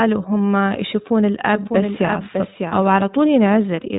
وهم يشوفون الأب بس يعصب أو على طول ينعزل إذا